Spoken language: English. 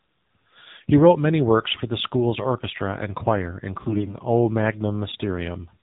He wrote many works for the school's orchestra and choir, including "O Magnum Mysterium".